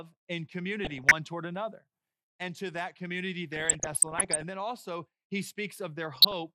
in community one toward another and to that community there in Thessalonica. And then also, he speaks of their hope